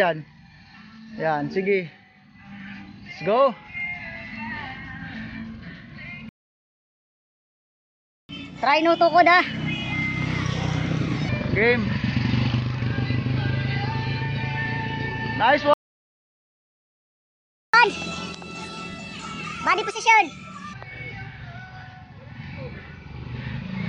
dyan. Yan, sige. Let's go. Try no to ko da. Game. Nice one. Body position.